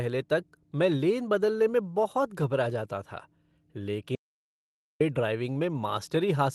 पहले तक मैं लेन बदलने में बहुत घबरा जाता था, लेकिन ड्राइविंग में मास्टरी हासिल